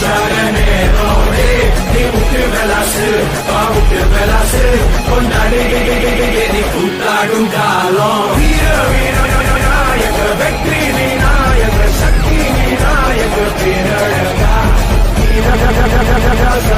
நீ முட்டு பெலாசு பெலாசு கொண்டாடு கா